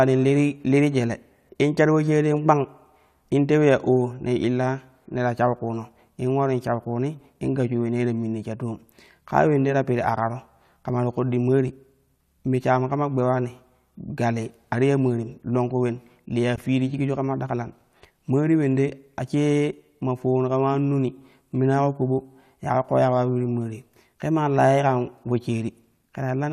in liti liti jele in shar poshaarin kpang in tewi ya oo ne illa ne ta shau kuuno in ularin shau kuuni in gashsho uleenee ta minni sha toom kaa ya ulende ta piri akaro kama ti koɗɗi maari me shamu kama gbe ulani galii a ti ya maarin longku ulen liyaa fii ti shikju kama daklan maari ulende a sai ma fowon kama an noni mina ke ƙoɓo ya ke koo ya ke ula yuurin maarin, la ye kan poshaari ke ta illani